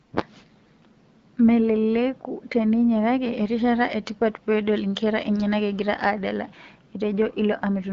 Meleleku teninye kake erishata e tipat pedol nkera enyenak egira adala''Etejo ilo